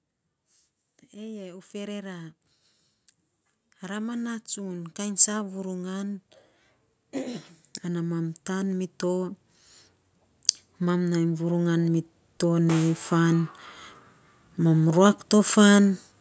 Eye, u ferera, ra ma na tsun kainy sa vurungan u ferera, ana mam taan mito mam nai vurungan mito nei fan mam ruak to fan.